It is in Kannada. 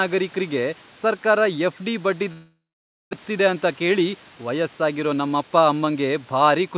ನಾಗರಿಕ್ರಿಗೆ ಸರ್ಕಾರ ಎಫ್ ಡಿ ಬಡ್ಡಿದರಗಳ್ನ ಹೆಚ್ಸಿದೆ ಅಂತ ಕೇಳಿ ವಯಸ್ಸಾಗಿರೋ ನಮ್ಮಪ್ಪ ಅಮ್ಮಂಗೆ ಭಾರಿ